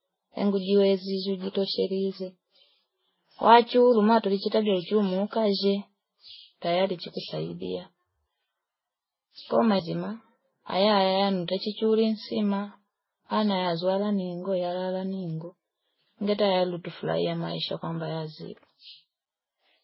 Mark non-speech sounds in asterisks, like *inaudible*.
engujiwezi jizuzi toshelezi wachulu machu tili chitega uchumu ukanshee tayari chikusaidia kwahiyo mazima *noise* haya haya nitachichuli nsima anayazuela ningoya ala ala ningo ngitayalu kufulaia maisha kwamba yazipe. *noise*